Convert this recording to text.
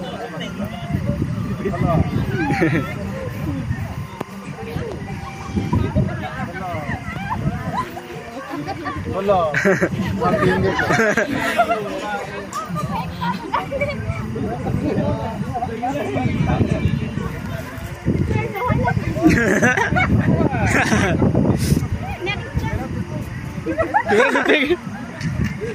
Hello.